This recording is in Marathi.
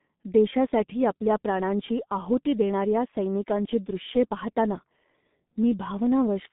देशासाठी आपल्या प्राणांची आहुती देणाऱ्या सैनिकांची दृश्ये पाहताना मी भावनावश